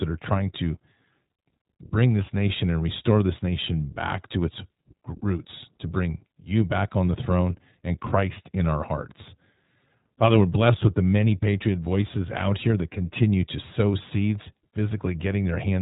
that are trying to bring this nation and restore this nation back to its roots, to bring you back on the throne and Christ in our hearts. Father, we're blessed with the many patriot voices out here that continue to sow seeds, physically getting their hands